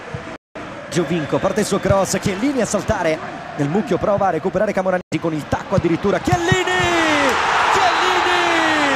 Giovinco, parte il suo cross, Chiellini a saltare, nel Mucchio prova a recuperare Camoranesi con il tacco addirittura, Chiellini! Chiellini!